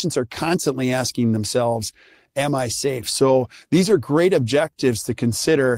are constantly asking themselves, am I safe? So these are great objectives to consider